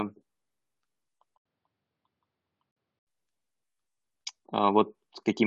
вот какими-то